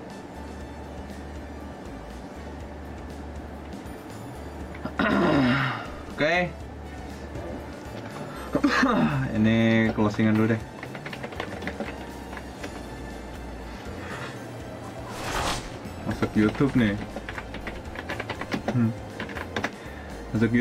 okay. ini closingan dulu deh masuk YouTube nih hmm. masuk